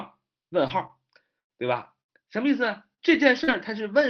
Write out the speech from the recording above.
杠、问号，对吧？什么意思？这件事他是问